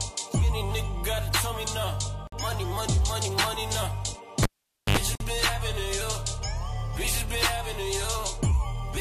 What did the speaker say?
gotta tell me now. Money, money, money, money now. Bitches been having to you. Bitches been having to you.